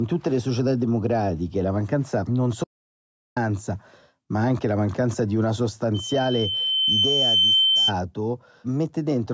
in tutte le società democratiche la mancanza non solo alternanza, ma anche la mancanza di una sostanziale idea di Stato, mette dentro